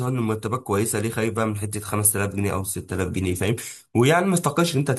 اهو ان مرتبات كويسه ليه خايف بقى من حته 5000 جنيه او 6000 جنيه فاهم ويعني ما تفكرش ان انت